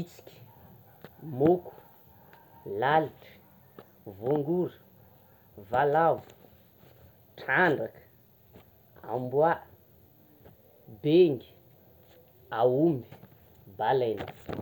vitsiky, moko, lalitra, voangory, valavo, trandraka, amboa, bengy, aomby, balene.